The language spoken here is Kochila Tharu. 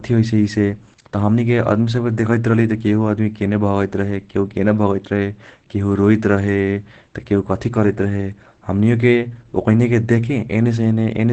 कथी होइसै इसे । त हमनीके अदमी सबके देखैत रहली त केहु अदमी केने भागैत रहे केहु केने भागैत रहे केहु रोइत रहे त केहु कथी करैत रहे । हमनीयोके ओकैनियेके देखि एने से एने एने